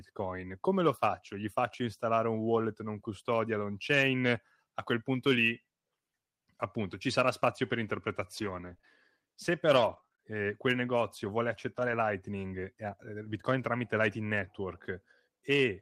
Bitcoin. Come lo faccio? Gli faccio installare un wallet non custodial on-chain? A quel punto lì, appunto, ci sarà spazio per interpretazione. Se però eh, quel negozio vuole accettare Lightning, eh, Bitcoin tramite Lightning Network e